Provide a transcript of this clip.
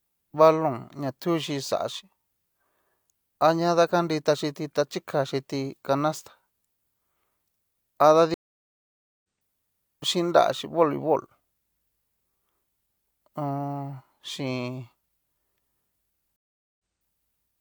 balón na tuchí xachí, aña dakanrita xhiti ta chikachiti canastá a dadikixhi xhin nraxhi voleibol hon. xhin